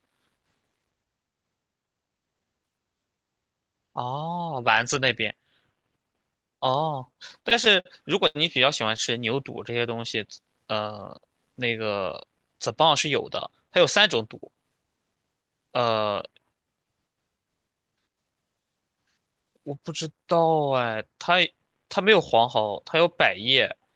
哦，丸子那边哦，但是如果你比较喜欢吃牛肚这些东西，呃，那个 z b a 是有的，它有三种肚，呃，我不知道哎，它它没有黄喉，它有百叶，